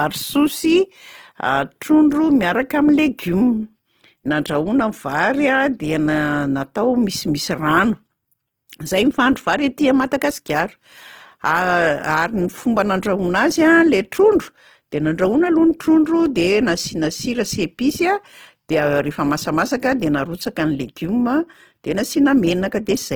vary soa sy a- trondro miaraka amin'ny legioma. Nandrahoina vary a de na- natao misimisy rano, zay ny fahandro vary aty Madagasikara; a ary ny fomba nandrahoana azy lay trondro, de nandrahoina aloha ny trondro de nasiana sira sy episy a de rehefa masamasaka de narotsaka ny legioma de nasiana menaka de zay